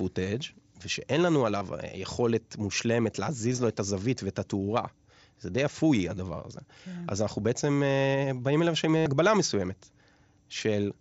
פוטאג' ושאין לנו עליו אה, יכולת מושלמת להזיז לו את הזווית ואת התאורה. זה די אפוי הדבר הזה. כן. אז אנחנו בעצם אה, באים אליו שהם מהגבלה מסוימת של